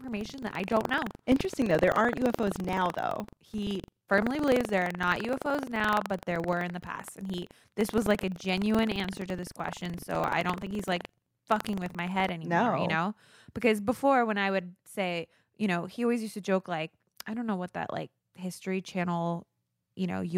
information that I don't know. Interesting though. There aren't UFOs now though. He firmly believes there are not UFOs now, but there were in the past. And he this was like a genuine answer to this question. So I don't think he's like fucking with my head anymore, no. you know? Because before when I would say, you know, he always used to joke like, I don't know what that like history channel, you know, UFO